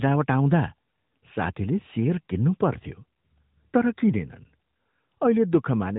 गिरावट आउँदा साथील सेयर किन्नुपर्थ्यो तर किनेनन्। अहिले दुःख मानेर